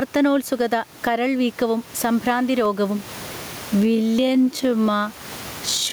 പ്രവർത്തനോൽസുകത കരൾവീക്കവും സംഭ്രാന്തിരോഗവും വില്ലൻചുമ